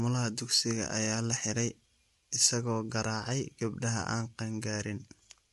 dugsiga ayaa la xiray isagoo garaacay gabdhaha aan qaan-gaarin.